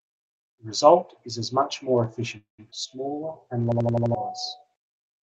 The result is a much more efficient, smaller, and device.